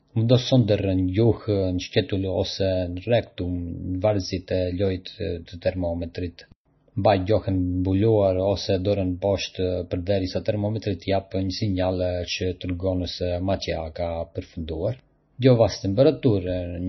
Vendos sondën nën gjuhë, në sqetull ose në rektum, në varësi të llojit të termometrit. Mbaj gojën mbyllur ose dorën poshtë deri sa termometri të japë një sinjal që tregon se matja ka përfunduar. Djovas temperaturën